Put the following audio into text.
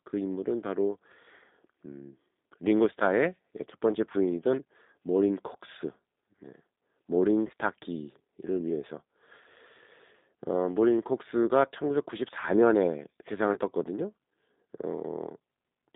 그 인물은 바로 음, 링고스타의 첫 번째 부인이던 모린 콕스, 네. 모린 스타키를 위해서 어, 모린 콕스가 1994년에 세상을 떴거든요. 어,